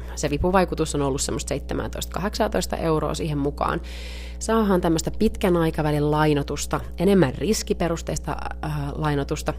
se vipuvaikutus on ollut semmoista 17-18 euroa siihen mukaan. Saahan tämmöistä pitkän aikavälin lainotusta, enemmän riskiperusteista äh, lainotusta,